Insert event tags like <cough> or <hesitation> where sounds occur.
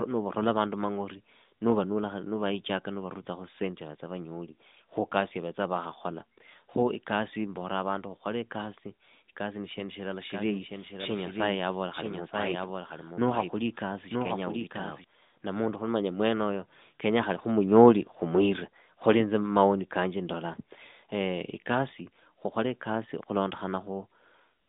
nuuvorola vandu mang'ori, nuuvahaichaka nuuvarulitsakhu sendi tsya vavetsa vanyoli khuukasi ya vavetsaa vaakhakhola. Khuu ikasi, ikasi ni shindu shilala shilai, shya nyasaye yavola khali mupaipo nuukhakholi ikasi shi kenyaa uli tawe. Na mundu khuli mwenoyo kenyaa khali khumunyoli khumwire khuli inze mmaoni kanje ndolaa. <hesitation> ikasi. khukole ikasi khulondokhana khu